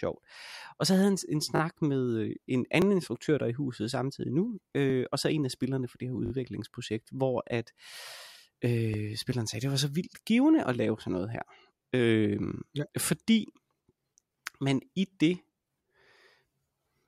sjovt. Og så havde han en, en snak med øh, en anden instruktør, der er i huset samtidig nu, øh, og så en af spillerne for det her udviklingsprojekt, hvor at øh, spilleren sagde, det var så vildt givende at lave sådan noget her. Øh, ja. Fordi man i det